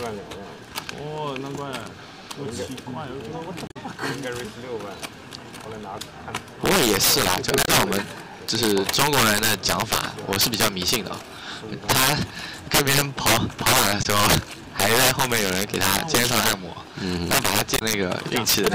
哦，难怪，不过也是啦，就按照我们就是中国人的讲法，我是比较迷信的。他跟别人跑跑马的时候，还在后面有人给他肩上按摩，那把他肩的那个运气的那